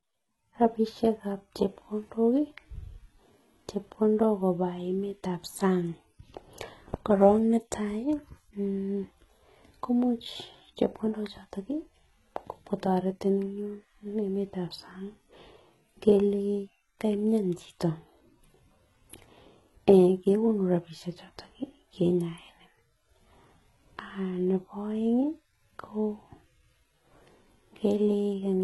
Rabishekab chepkondok kii chepkondok koba emetab sang korong netai komuche chepkondok choton nii komotoretin en emetab sang kele kamian chito kekonu rabishek choton kinyaen, ah nebo oeng ingele kanget